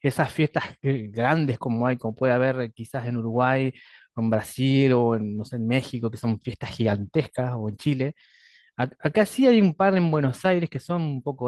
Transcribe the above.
esas fiestas eh, grandes como hay, como puede haber eh, quizás en Uruguay, o en Brasil o en, no sé, en México, que son fiestas gigantescas, o en Chile. Ac- acá sí hay un par en Buenos Aires que son un poco